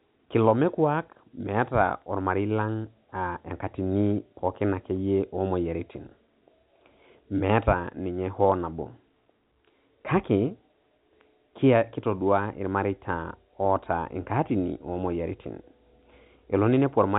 Kilome kwak meeta olmarei lang aa enkatini pooki akeyie omoyiaritin, meeta ninye hoo nabo, kake kia kitodua ilmareita oata enkatini omoyiaritin, elo ninepu